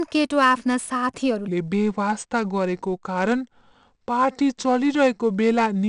केटो आफ्ना साथीहरूले बेवास्ता गरेको कारण पार्टी चलिरहेको बेला